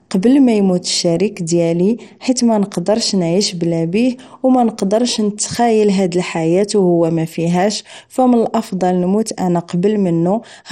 قبل مايموت الشريك ديالي حيت منقدرش نعيش بلا بيه و منقدرش نتخيل هاد الحياة و هو مافيهاش فمن الافضل نموت انا قبل منه